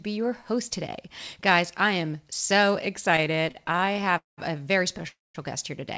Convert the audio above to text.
be your host today. Guys, I am so excited. I have a very special guest here today.